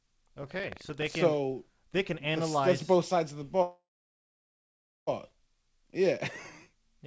Okay, so they can so they can analyze. That's, that's both sides of the ball. Yeah.